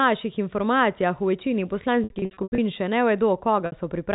naših informacijah v večini poslanskih skupin še ne vedo, koga so